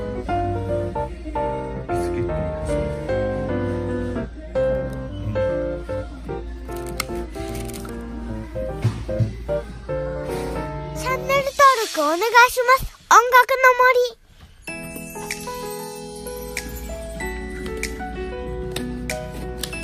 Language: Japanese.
お願いします音楽の森